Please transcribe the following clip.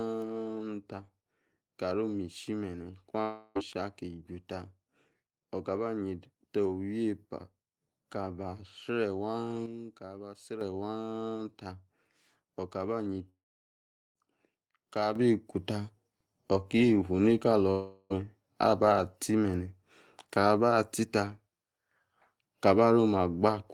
waaan ta. Karomi ishi be̱ne̱. Akun ishi aki chu te, otaba yeta owi yepa ka ba srie̱ waan, aka ba srie waan ta, okaba yeta Kabi bi ku ta, iki fu ni kalo me abati be̱ne̱. Ka ba ti ta, kaba arom agba akwa.